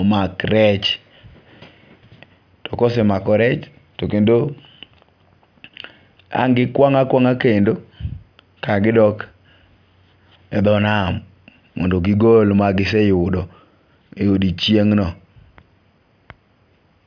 omak rech. To kosemako rech to kendo ang' gikwang' akwang'a kendo kagidok e dho nam mondo gigol magiseyudo e odichieng' no.